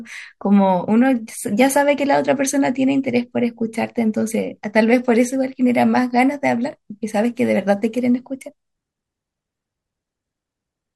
Como uno s- ya sabe que la otra persona tiene interés por escucharte, entonces tal vez por eso igual genera más ganas de hablar, porque sabes que de verdad te quieren escuchar.